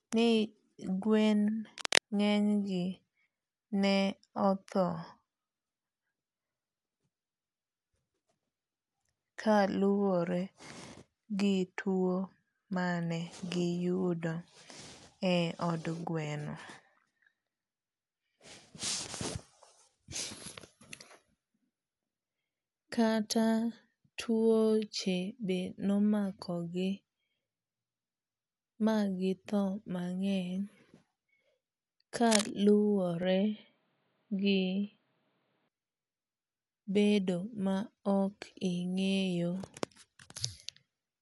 Ni gwen ng'eny gi ne otho kaluwore gi tuo mane giyudo e od gweno, Kata tuoche be nomako gi ma githo mang'eny ka luwore gi bedo ma ok ing'eyo